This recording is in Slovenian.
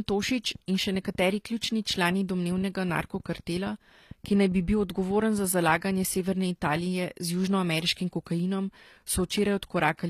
Tošić in še nekateri ključni člani domnevnega narkokartela, ki naj bi bil odgovoren za zalaganje severne Italije z južnoameriškim kokainom, so včeraj odkorakali